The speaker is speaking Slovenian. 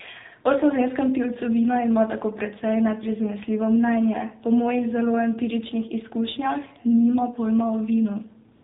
O slovenskem pivcu vina ima tako precej neprizanesljivo mnenje: "Po mojih zelo empiričnih izkušnjah nima pojma o vinu.